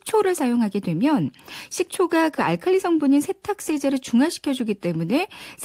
식초를 사용하게 되면 식초가 그 알칼리 성분인 세탁 세제를 중화시켜 주기 때문에